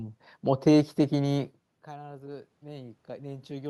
ん。もう定期的に必ず年一回、年中行事